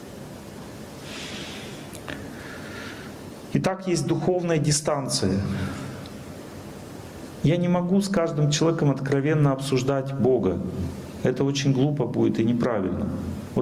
Итак, есть духовная дистанция – я не могу с каждым человеком откровенно обсуждать Бога. Это очень глупо будет и неправильно. Вот,